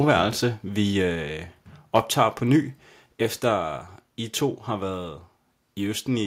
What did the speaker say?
soveværelse. Vi øh, optager på ny, efter I to har været i Østen